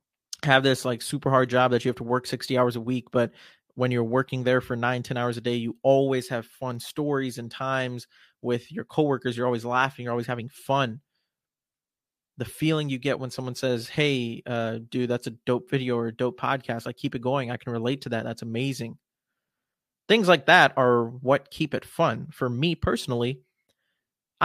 have this like super hard job that you have to work 60 hours a week, but when you're working there for nine, 10 hours a day, you always have fun stories and times with your coworkers. You're always laughing, you're always having fun. The feeling you get when someone says, Hey, uh, dude, that's a dope video or a dope podcast. I keep it going. I can relate to that. That's amazing Things like that are what keep it fun. For me personally,